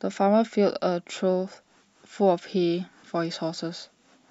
the farmer filled A trough full of hay for his horses